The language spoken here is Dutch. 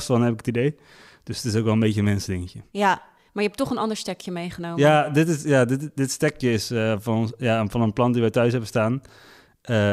van, heb ik het idee. Dus het is ook wel een beetje een mensdingetje. Ja, maar je hebt toch een ander stekje meegenomen. Ja, dit, is, ja, dit, dit stekje is eh, van, ja, van een plant die wij thuis hebben staan. Eh,